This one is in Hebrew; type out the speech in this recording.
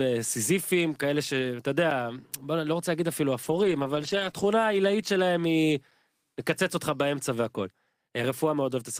סיזיפיים, כאלה שאתה יודע, בוא, לא רוצה להגיד אפילו אפורים, אבל שהתכונה העילאית שלהם היא לקצץ אותך באמצע והכל. רפואה מאוד אוהבת את